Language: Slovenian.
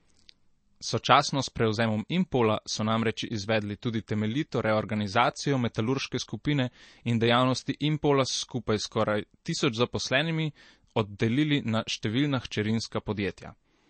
Sočasno s prevzemom Impola so namreč izvedli tudi temeljito reorganizacijo metalurške skupine in dejavnosti Impola skupaj s skoraj tisoč zaposlenimi oddelili na številna hčerinska podjetja.